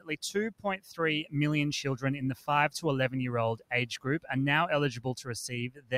2.3 million children in the 5 to 11 year old age group are now eligible to receive